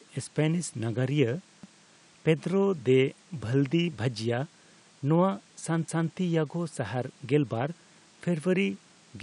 Spanish ᱱᱟᱜᱟᱨᱤᱭᱟᱹ Pedro de ᱵᱷᱟᱞᱫᱤᱵᱷᱡᱭᱟ ᱱᱚᱣᱟ ᱥᱟᱱᱛᱤᱭᱟᱜᱳ ᱥᱟᱦᱟᱨ ᱜᱮᱞᱵᱟᱨ ᱯᱷᱮᱵᱨᱩᱭᱟᱨᱤ